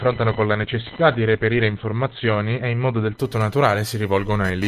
confrontano con la necessità di reperire informazioni e in modo del tutto naturale si rivolgono ai